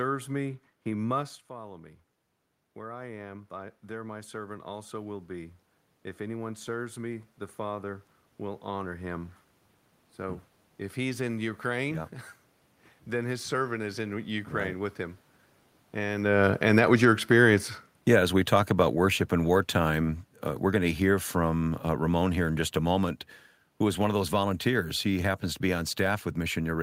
serves me, he must follow me. Where I am, there my servant also will be. If anyone serves me, the Father will honor him. So if he's in Ukraine, yeah. then his servant is in Ukraine right. with him. And, uh, and that was your experience. Yeah, as we talk about worship in wartime, uh, we're going to hear from uh, Ramon here in just a moment who was one of those volunteers. He happens to be on staff with Mission